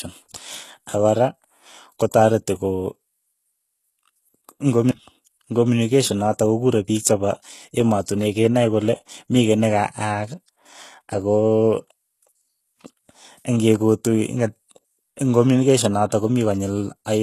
ako kora kotareti ko ng'omi ng'omyunikeshon notok ko kure piik chepo emotinwek, kenai kole mi kiy neka aak, ako eng' komyunikeshon notok ko mii konyil aeng',